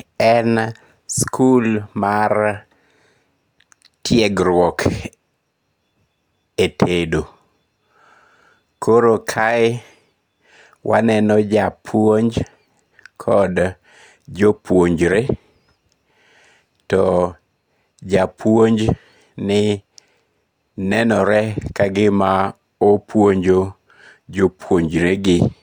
en skul mar tiegruok e tedo, koro kae waneno japuonj kod jopuonjre to japuoni nenore kagima opuonjo jopuonjregi